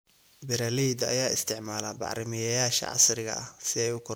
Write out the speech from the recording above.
Beeralayda ayaa isticmaala bacrimiyeyaasha casriga ah si ay u